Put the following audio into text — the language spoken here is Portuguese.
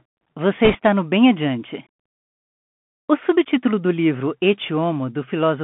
você está no Bem Adiante. O subtítulo do livro Etiomo, do filósofo